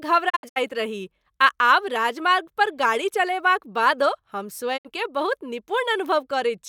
घबरा जाइत रही आ आब राजमार्ग पर गाड़ी चलयबाक बादो हम स्वयंकेँ बहुत निपुण अनुभव करैत